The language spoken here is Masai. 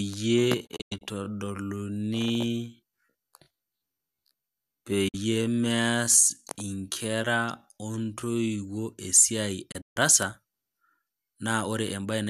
peyie eitodoluni peyie meas inkera o intoiwuo esiai e darasa, naa ore embae